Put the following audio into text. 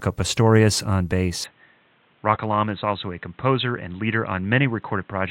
Pastorius on bass. Rock is also a composer and leader on many recorded